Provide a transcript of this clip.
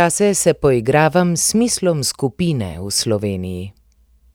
čase se poigravam s smislom skupine v Sloveniji.